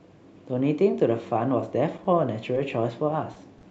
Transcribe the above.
donating to the fund was therefore a natural choice for us